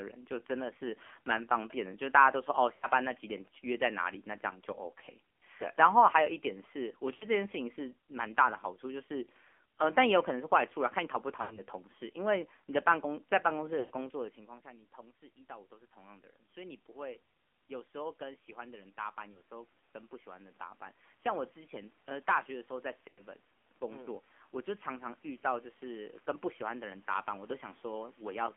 人，就真的是蛮方便的，就大家都说哦，下班那几点约在哪里？那这样就 OK。对，然后还有一点是，我觉这件事情是蛮大的好处，就是。呃，但也有可能是坏处啦，看你讨不讨的同事。因为你的办公在办公室工作的情况下，你同事一到五都是同样的人，所以你不会有时候跟喜欢的人搭班，时候跟不喜欢的人搭班。像我之前呃大学的时候在 Seven 工作，我就常常遇到就是跟不喜欢的人搭班，我都想说我要